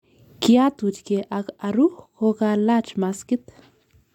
Kiatuch gee ak aru kokalach maskit